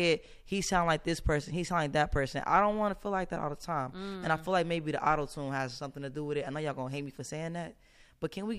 head, he sound like this person, he sound like that person. I don't want to feel like that all the time, mm. and I mm. feel like maybe the auto tune has something to do with it. I know y'all gonna hate me for saying that, but can we